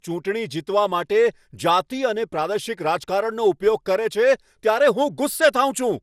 ચૂંટણી જીતવા માટે જાતિ અને પ્રાદેશિક રાજકારણનો ઉપયોગ કરે છે ત્યારે હું ગુસ્સે થાઉં છું.